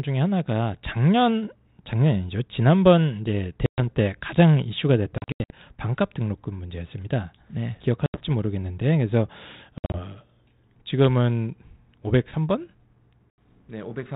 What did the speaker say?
중에 하나가 작년 작년이죠. 지난번 이제 대선 때 가장 이슈가 됐던 게 반값 등록금 문제였습니다. 네. 기억하실지 모르겠는데 그래서 어 지금은 503번? 네, 503번